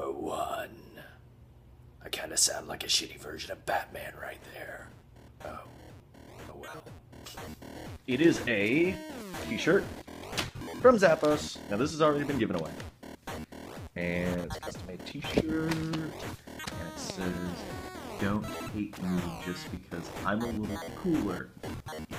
one kind of sound like a shitty version of Batman right there. Oh. Oh well. It is a t-shirt from Zappos. Now this has already been given away. And it's a custom made t-shirt. And it says, don't hate me just because I'm a little cooler. Mm